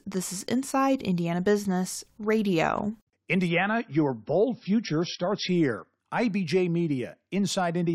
this is Inside Indiana Business Radio. Indiana, your bold future starts here. IBJ Media, Inside Indiana